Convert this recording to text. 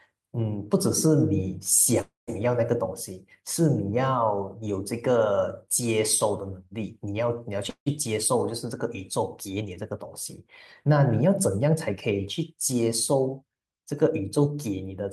嗯，不只是你想要那个东西，是你要有这个接收的能力，你要你要去接受，就是这个宇宙给你这个东西，那你要怎样才可以去接收这个宇宙给你的